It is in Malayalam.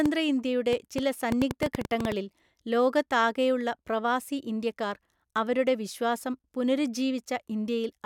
ഇന്ത്യയുടെ ചില സന്നിഗ്ധഘട്ടങ്ങളിൽ ലോകത്താകെയുള്ള പ്രവാസി ഇന്ത്യക്കാർ അവരുടെ വിശ്വാസം, പുനരുജ്ജീവിച്ച ഇന്ത്യയിൽ